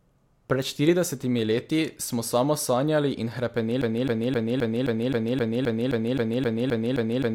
Pred štiridesetimi leti smo samo sanjali in hrepeneli